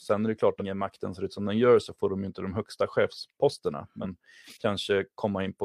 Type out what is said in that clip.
Sen är det klart länge makten ser ut som den gör så får de inte de högsta chefsposterna. Men kan kanske komma in på